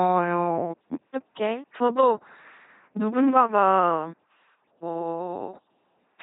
고마워요. 어떡해. 저도 누군가가, 어,